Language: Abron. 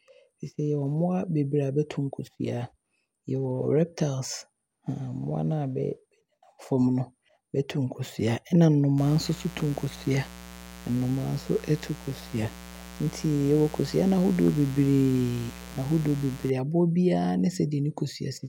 Ɛfisɛ yɛwɔ mmoa beberee a bɛto nkosua, yɛwɔ reptiles mmoa no a bɛdada fam no bɛto nkosua, nna nnomaa nso to nkosua, nnomaa nso bɛto nkosua. Nti yɛwɔ nkosua no ahodoɔ beberee, ahodoɔ beberee, aboa biaa ne sɛdeɛ ne kosua si